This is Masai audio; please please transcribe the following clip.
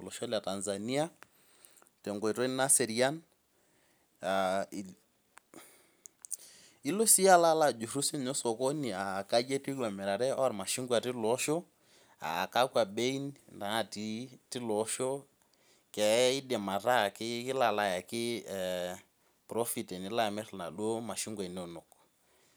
olosho le Tanzania tenkoitoi naserian Ilo sii alo ajurhu siininye osokoni aa kaji etiu emirare olmashungwa tilo osho aa kakwa bein natii tilo osho keidim ataa kilo alo ayaki profit tenimir inaduo masaa inono